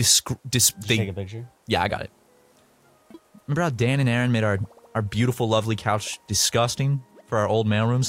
disc, dis they, take a picture? Yeah, I got it. Remember how Dan and Arin made our our beautiful, lovely couch disgusting for our old mailroom